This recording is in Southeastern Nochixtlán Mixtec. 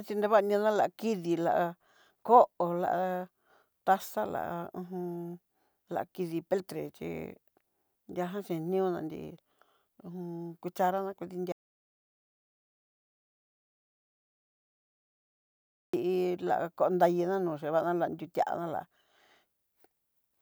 xhivana la kidi la'a, koo la taza la uj la kidi peltre xhí, ñajan xheniona nrí ho cuchara kondindia la kondayená na noche dava ná nriuti'a na lá.